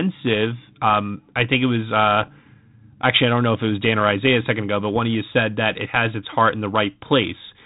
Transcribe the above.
offensive. Um, I think it was uh, actually I don't know if it was Dan or Isaiah a second ago, but one of you said that it has its heart in the right place,